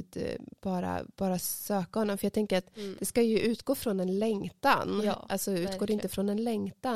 eh, bara, bara söka honom. För jag tänker att mm. det ska ju utgå från en längtan. Ja, alltså utgår verkligen. det inte från en längtan